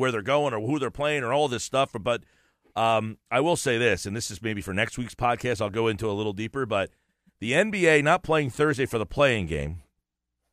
where they're going or who they're playing or all this stuff. But um, I will say this, and this is maybe for next week's podcast, I'll go into a little deeper, but the NBA not playing Thursday for the playing game,